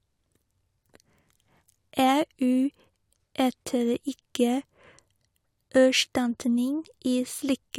EU yter ikke erstatning i slike